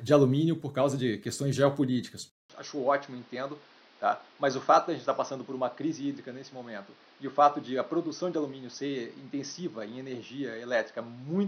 de alumínio por causa de questões geopolíticas. Acho ótimo, entendo, Tá? Mas o fato de a gente estar tá passando por uma crise hídrica nesse momento e o fato de a produção de alumínio ser intensiva em energia elétrica muito